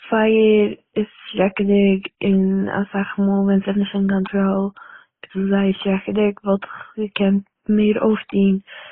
פייער איז שרעקעדיג און אסאך מאל ווען ס'איז נישט אין קאנטראל איז עס זייער שרעקעדיג וואלט איך געקענט מער אויפטוהן